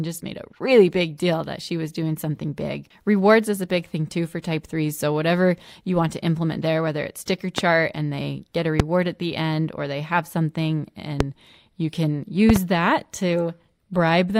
just made a really big deal that she was doing something big. Rewards is a big thing too for type threes. So, whatever you want to implement there, whether it's sticker chart and they get a reward at the end or they have something and you can use that to bribe